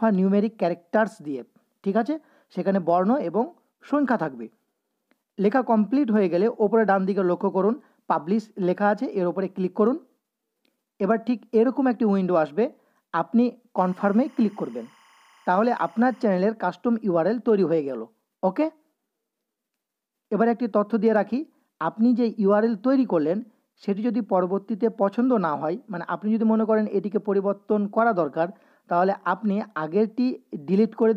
numeric characters দিয়ে ঠিক আছে সেখানে বর্ণ এবং সংখ্যা থাকবে লেখা কমপ্লিট হয়ে গেলে ওপরে ডান দিকে লক্ষ্য করুন পাবলিশ লেখা আছে এর ওপরে ক্লিক করুন এবার ঠিক এরকম একটি উইন্ডো আসবে আপনি কনফার্মে ক্লিক করবেন তাহলে আপনার চ্যানেলের কাস্টম ইউআরএল তৈরি হয়ে গেল ওকে এবার একটি তথ্য দিয়ে রাখি আপনি যে ইউআরএল তৈরি করলেন সেটি যদি পরবর্তীতে পছন্দ না হয় মানে আপনি যদি মনে করেন এটিকে পরিবর্তন করা দরকার তাহলে আপনি আগেরটি ডিলিট করে